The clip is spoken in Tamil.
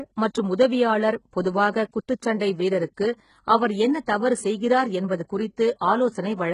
மற்றும் உதவியாளர் பொதுவாக குத்துச்சண்டை வீரருக்கு அவர் என்ன தவறு செய்கிறார் என்பது குறித்து ஆலோசனை